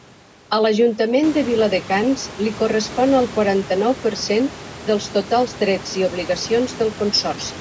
A l'Ajuntament de Viladecans li correspon el quaranta-nou per cent dels totals drets i obligacions del Consorci.